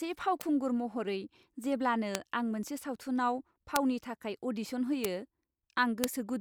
फावखुंगुर महरै, जेब्लानो आं मोनसे सावथुनाव फावनि थाखाय अ'डिशन होयो, आं गोसोगुदुं